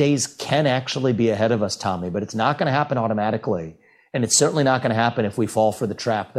days can actually be ahead of us, Tomi, but it's not going to happen automatically. And it's certainly not going to happen if we fall for the trap